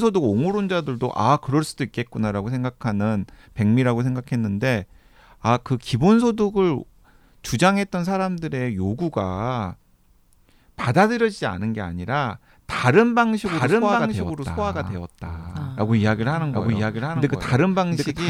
옹호론자들도 아, 그럴 수도 있겠구나라고 생각하는 백미라고 생각했는데 아, 그 기본소득을 주장했던 사람들의 요구가 받아들여지지 않은 게 아니라 다른 방식으로 소화가 되었다. 라고 아. 이야기를 하는 거예요. 근데 그 다른 방식이